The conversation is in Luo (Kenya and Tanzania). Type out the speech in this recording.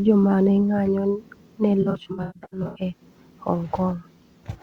joma ne ng'anyo ne loch mar dhano e Hong Kong.